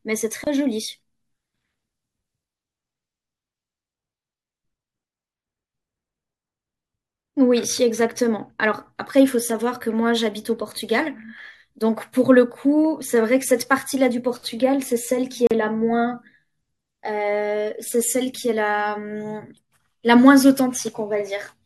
mais c'est très joli. Oui, si, exactement. Alors après, il faut savoir que moi, j'habite au Portugal. Donc pour le coup, c'est vrai que cette partie-là du Portugal, c'est celle qui est la moins, euh, c'est celle qui est la, hum, la moins authentique, on va dire.